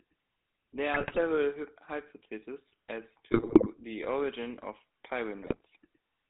There are several hypotheses as to the origin of pyrenoids.